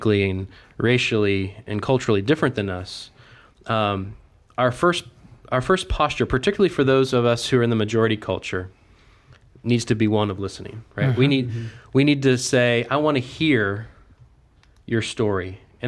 and racially and culturally different than us, um, our first our first posture, particularly for those of us who are in the majority culture, needs to be one of listening. Right? Mm-hmm. We need mm-hmm. we need to say, I want to hear your story. And,